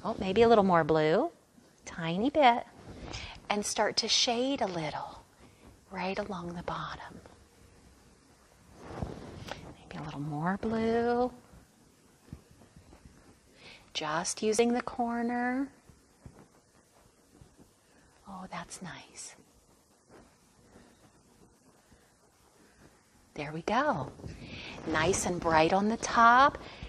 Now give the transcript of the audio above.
Oh, maybe a little more blue, tiny bit, and start to shade a little right along the bottom. Maybe a little more blue. Just using the corner. Oh, that's nice. There we go. Nice and bright on the top,